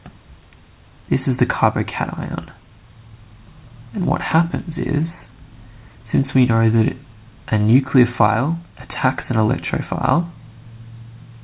This is the carbocation. And what happens is, since we know that a nucleophile attacks an electrophile,